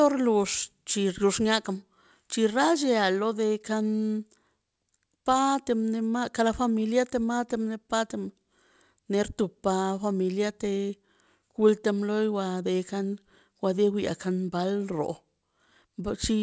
rlux chi rlulx niakan chi rrachi lo de kam pat de mak kara familia tmat pat ner tu pafamilia de wilta blor wa dejam o de wiyakan bal rro chi